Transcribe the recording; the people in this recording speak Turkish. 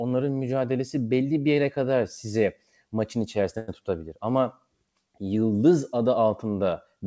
Onların mücadelesi belli bir yere kadar sizi maçın içerisinde tutabilir. Ama yıldız adı altında